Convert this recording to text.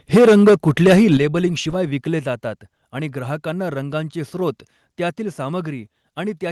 हे रंग कुठल्याही लेबलिंगशिवाय विकले जातात आणि ग्राहकांना रंगांचे स्रोत, त्यातील सामग्री आणि